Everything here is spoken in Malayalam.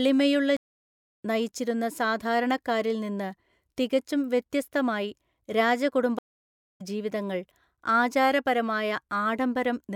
എളിമയുള്ള നയിച്ചിരുന്ന സാധാരണക്കാരിൽ നിന്ന് തികച്ചും വ്യത്യസ്തമായി, രാജകുടുംബാംഗങ്ങളുടെ ജീവിതങ്ങൾ ആചാരപരമായ ആഡംബരം